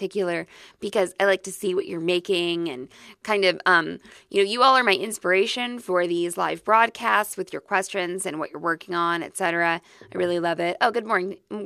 particular because I like to see what you're making and kind of, um, you know, you all are my inspiration for these live broadcasts with your questions and what you're working on, etc. I really love it. Oh, good morning,